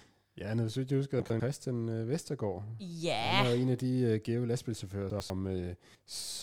Ja, noget sydjysk en Christian øh, Vestergaard. Ja. Han er en af de øh, gave lastbilchauffører, som, øh, som